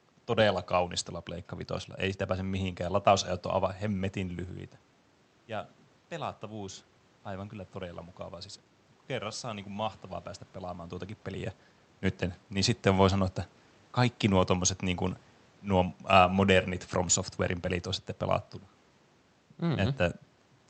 todella kaunistella Pleikka Vitosella. Ei sitä pääse mihinkään. Latausajat on aivan hemmetin lyhyitä. Ja pelattavuus aivan kyllä todella mukavaa. Siis kerrassa on niin kuin mahtavaa päästä pelaamaan tuotakin peliä nytten. Niin sitten voi sanoa, että kaikki nuo niin kuin nuo modernit From Softwarein pelit on sitten pelattuna. Mm-hmm. Että